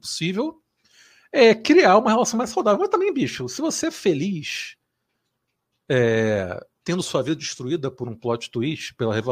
possível, é, criar uma relação mais saudável. Mas também, bicho, se você é feliz é, tendo sua vida destruída por um plot twist, pela